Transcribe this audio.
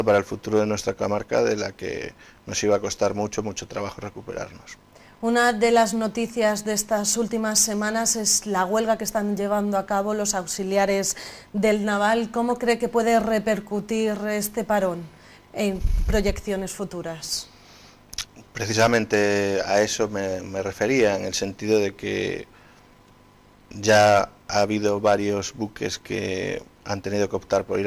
para el futuro de nuestra comarca de la que nos iba a costar mucho, mucho trabajo recuperarnos. Una de las noticias de estas últimas semanas es la huelga que están llevando a cabo los auxiliares del Naval. ¿Cómo cree que puede repercutir este parón en proyecciones futuras? Precisamente a eso me, refería, en el sentido de que ya ha habido varios buques que han tenido que optar por ir